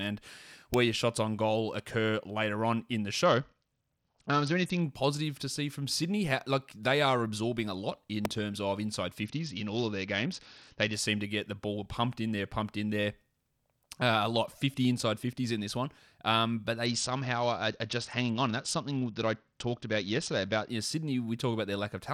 and where your shots on goal occur later on in the show. Um, is there anything positive to see from Sydney? How, like they are absorbing a lot in terms of inside fifties in all of their games. They just seem to get the ball pumped in there, pumped in there. Uh, a lot 50 inside 50s in this one um, but they somehow are, are, just hanging on that's something that i talked about yesterday about you know, sydney we talk about their lack of talent